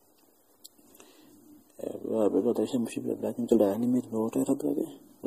ore peaku eishamu shumpi nincho ldakokani imiet meoto aitobiraki,